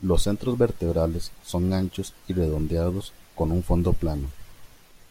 Los centros vertebrales son anchos y redondeados con un fondo plano.